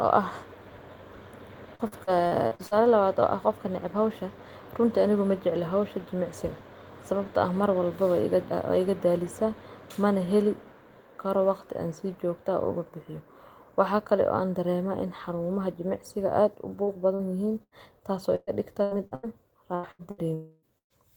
waxa waye aniga majecli jimcsiga sawabto ah marwalbo wu igadaliya manaheli kar an waqti walbo igabixiyo waxa kalo xarumaha jimcsiga aad ubuq badan yihin taso igadigta in an raxo daremin.